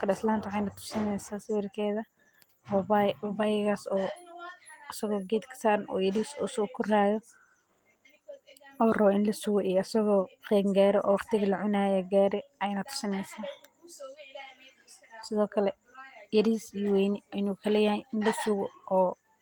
islantan wexee natusineysaa sawirkeda baabaay, baabaaygas o isago geedka saran yaris oo sokori hayo oo rawo in lasugu iyo asago qeen gare owaqtigi lacunayee gare aye natusineysa, sithokale yaris iyo weyni in u kalayahay in lasugo oo